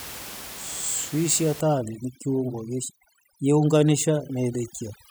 Krisi ya taa ni kiungo yesi yeunginisha na ileeka.